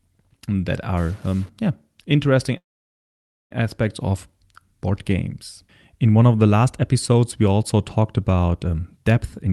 that are, yeah, interesting aspects of board games. In one of the last episodes, we also talked about um, depth in